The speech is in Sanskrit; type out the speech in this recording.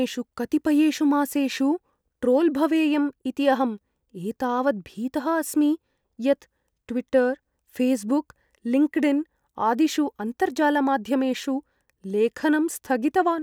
कतिपयेषु मासेषु ट्रोल् भवेयम् इति अहं एतावत् भीतः अस्मि यत् ट्विट्टर्, फ़ेस्बुक्, लिङ्क्ड्इन् आदिषु अन्तर्जालमाध्यमेषु लेखनं स्थगितवान्।